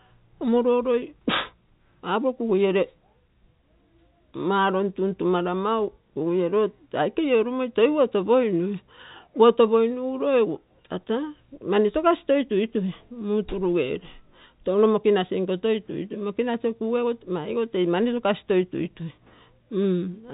Mmo loo loi apokuguiere ama arom tuntumara mau kuguie loo tee aike iorumoi toi uotopoinui mau kuguie loo tee aike iorumoi toi uotopoinui uotopoinugu egu lo tata manitokasi toi tuitui muu turugere touno mokinasinko toituitui. Mokisi okugego maigou toi tei mani tokasi toi tuitui